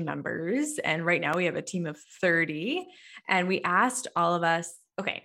members, and right now we have a team of 30, and we asked all of us, okay,